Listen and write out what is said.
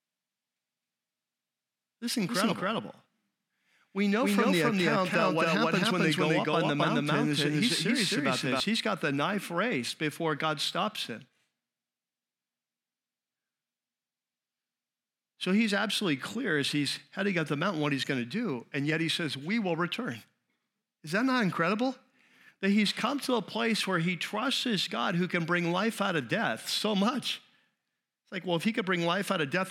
This is incredible. We know from the account that what happens when they go up on the mountain is that he's serious about this. He's got the knife raised before God stops him. So he's absolutely clear as he's heading up the mountain what he's going to do, and yet he says, We will return. Is that not incredible? That he's come to a place where he trusts God who can bring life out of death so much like, well, if he could bring life out of death